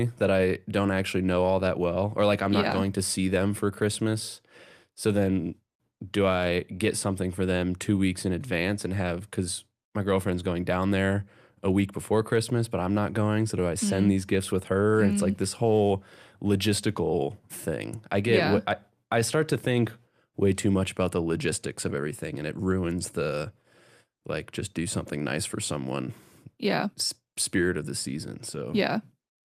that I don't actually know all that well, or like I'm not yeah. going to see them for Christmas. So then, do I get something for them two weeks in advance and have because my girlfriend's going down there a week before Christmas, but I'm not going. So do I send mm these gifts with her? mm it's like mm-hmm. this whole logistical thing. I get, yeah. I, I start to think way too much about the logistics of everything and it ruins the like just do something nice for someone yeah spirit of the season. So yeah,